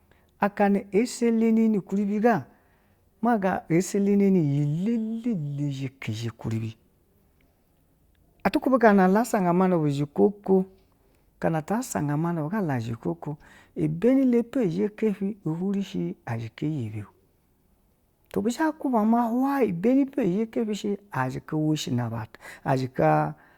akana ɛ seleneni ukuribi ga ma ga seleneni iyi ɛlɛlɛ zha ya kezhe ukuribi, atwa kube la nga na a sanga la maniba i zhi ka okwo ibeni epe ji keffi huni shi a zhi ka iyebe o to bi zhe ba kuba hwenyi beni epe zhi keffi a zhika woshi a zhi ka